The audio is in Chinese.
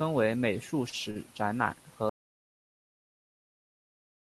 分为美术史展览和分